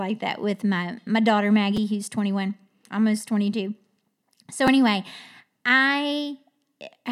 like that with my, my daughter Maggie, who's 21, almost 22. So, anyway, I